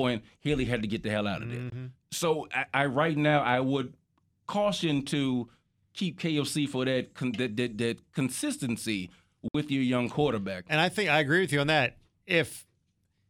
point Haley had to get the hell out of mm-hmm. there. So I, I, right now I would caution to keep KOC for that, con- that, that that consistency with your young quarterback. And I think I agree with you on that. If